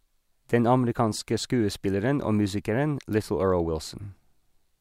Den amerikanske skuespilleren og musikeren "Little" Earl Wilson.